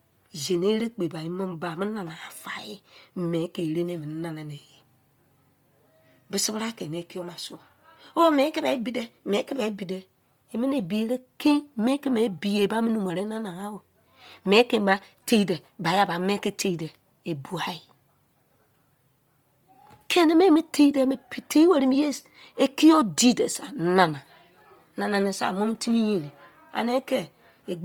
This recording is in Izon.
Zinẹ-ẹrẹ kpo eba mo, nana fae mẹ kẹ ẹrẹ nẹ enana bise bra kẹ ini kiyọu mạ suo mẹnẹ o me kẹ ba ebi mẹ kẹ ba ebi e mẹnẹ ebi yẹ ẹrẹ kị me kẹmẹ ba ebi ere emu numu wẹrẹ eba nana o. Mẹkẹ ba tẹ dẹ biya ba mẹ kẹ tẹ dẹ ebu wa e kinẹ mẹ emu tẹ dẹ, tẹ wẹrẹ ẹmi yẹ ikiyọụ di dẹ sẹ nana e nana dẹsẹri momotimi yerin anẹ ke egberi